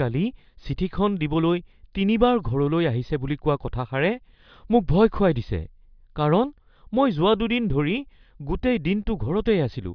কালি চিঠিখন দিবলৈ তিনিবাৰ ঘৰলৈ আহিছে বুলি কোৱা কথাষাৰে মোক ভয় খুৱাই দিছে কাৰণ মই যোৱা দুদিন ধৰি গোটেই দিনটো ঘৰতেই আছিলো